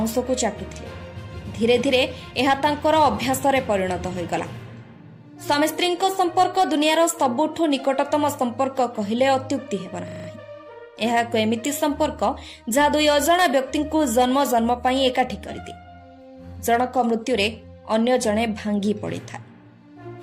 ପାଉଁଶକୁ ଚାଟୁଥିଲେ ଧୀରେ ଧୀରେ ଏହା ତାଙ୍କର ଅଭ୍ୟାସରେ ପରିଣତ ହୋଇଗଲା ସ୍ୱାମୀ ସ୍ତ୍ରୀଙ୍କ ସମ୍ପର୍କ ଦୁନିଆର ସବୁଠୁ ନିକଟତମ ସମ୍ପର୍କ କହିଲେ ଅତ୍ୟୁକ୍ତି ହେବ ନାହିଁ ଏହା ଏକ ଏମିତି ସମ୍ପର୍କ ଯାହା ଦୁଇ ଅଜଣା ବ୍ୟକ୍ତିଙ୍କୁ ଜନ୍ମ ଜନ୍ମ ପାଇଁ ଏକାଠି କରିଦିଏ ଜଣଙ୍କ ମୃତ୍ୟୁରେ ଅନ୍ୟ ଜଣେ ଭାଙ୍ଗି ପଡ଼ିଥାଏ